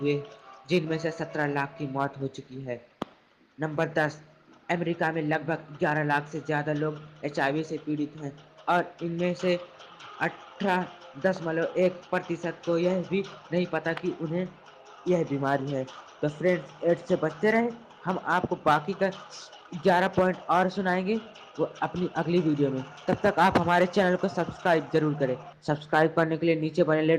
हुए जिनमें से 17 लाख की मौत हो चुकी है नंबर 10 अमेरिका में लगभग 11 लाख से ज़्यादा लोग एच से पीड़ित हैं और इनमें से अठारह दशमलव एक प्रतिशत को यह भी नहीं पता कि उन्हें यह बीमारी है तो फ्रेंड्स एड्स से बचते रहें हम आपको बाकी का ग्यारह पॉइंट और सुनाएंगे वो अपनी अगली वीडियो में तब तक आप हमारे चैनल को सब्सक्राइब जरूर करें सब्सक्राइब करने के लिए नीचे बने